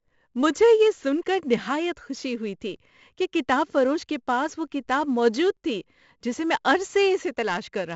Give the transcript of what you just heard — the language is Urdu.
مجھے یہ سن کر نہایت خوشی ہوئی تھی کہ کتاب فروش کے پاس وہ کتاب موجود تھی جسے میں عرصے سے تلاش کر